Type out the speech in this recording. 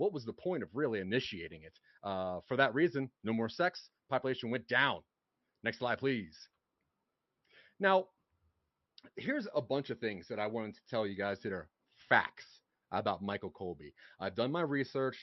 what was the point of really initiating it? Uh, for that reason, no more sex, population went down. Next slide, please. Now, here's a bunch of things that I wanted to tell you guys that are facts about Michael Colby. I've done my research,